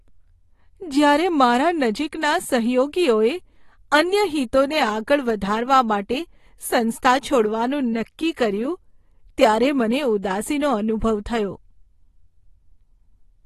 જ્યારે મારા નજીકના સહયોગીએ અન્ય હિતોને આગળ વધારવા માટે સંસ્થા છોડવાનું નક્કી કર્યું ત્યારે મને ઉદાસીનો અનુભવ થયો.